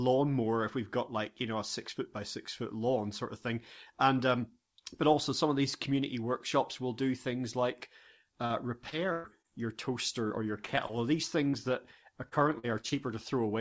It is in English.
lawnmower if we've got like you know a six foot by six foot lawn sort of thing, and um, but also some of these community workshops will do things like uh, repair your toaster or your kettle or these things that are currently are cheaper to throw away